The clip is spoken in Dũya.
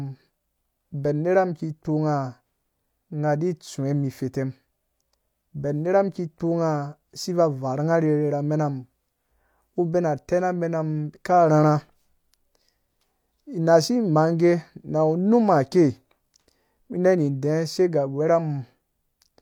mum ben neraki kpo ngha nghadi tsuwe mum fitem ben nera ki kpo ngha siva barhu ngha arhere na menam ubina tana menam ka rharha nasi maage na numa kei na didee sai ga werham